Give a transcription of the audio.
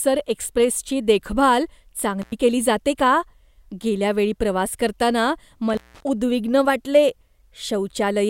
एक्स्प्रेसची देखभाल चांगली केली जाते का? गेल्या वेळी प्रवास करताना उद्विग्न वाटले. शौचालये